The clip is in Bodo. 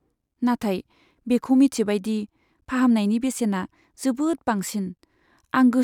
नाथाय बेखौ मिथिबाय दि फाहामनायनि बेसेना जोबोद बांसिन, आं गोसो